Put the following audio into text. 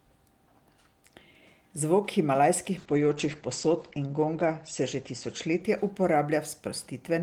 Zvok himalajskih pojočih posod in gonga se že tisočletja uporablja v sprostitvene